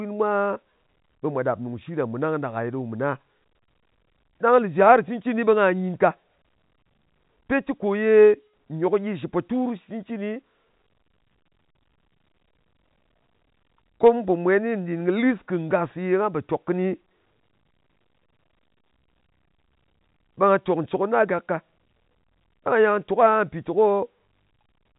mwa, ɓe mwà ɗàp nùng shi ɗà mùn ɗang ɗak-e ɗo mɨ na. Ɗang lē jɨ har shɨ cɨncɨni, ɓe nga nyin ka. Pet kɨ kò ye nyòk gyɨ shɨ potur, shɨ cɨncɨni, ko mu pò mwenɨ ŋɗin kɨ nlɨs ngas kò ye ngan pò tok kɨni, ɓe ngà tòk ncòk na gak ka. Ɗang ye nga tok aha mpìteko